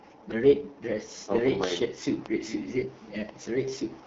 the red dress the red shirt suit red suit is it ya it's a red suit